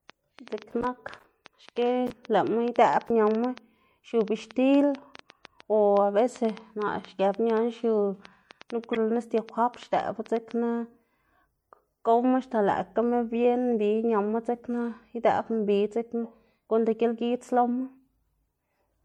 dziꞌk nak xki lëꞌma idëꞌb ñama xiu bixtil o abeces naꞌ xgëbná ñaná xiu nup lo nis diafab, xdëꞌbu dzekna gowma axta lëꞌkgama bien mbi ñama, dzekna idëꞌb mbi dzekna gunndo gilgidz loma.